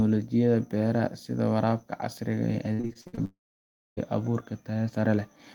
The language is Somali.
teknoolojiyadda beeraha sida waraabka casriga ah, adeegsiga iyo abuur tayo sare leh.